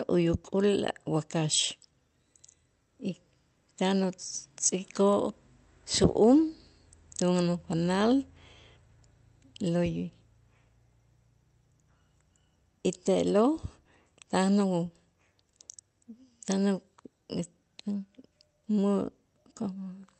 uyuk'ul wakax y tan utz'ikoo' xu'um janal loy y te'lo' tan u tan u este mu